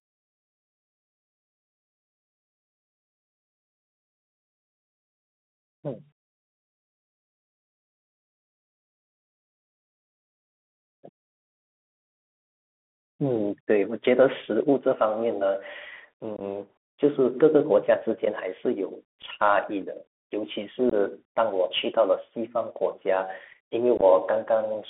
嗯。嗯，对，我觉得食物这方面呢，嗯，就是各个国家之间还是有差异的，尤其是当我去到了西方国家，因为我刚刚